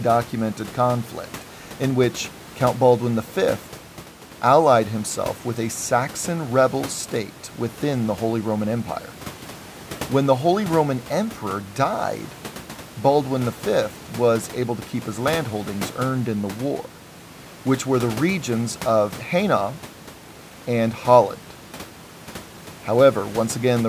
documented conflict in which Count Baldwin V allied himself with a Saxon rebel state within the Holy Roman Empire. When the Holy Roman Emperor died, Baldwin V was able to keep his landholdings earned in the war, which were the regions of Hainaut and Holland. However, once again,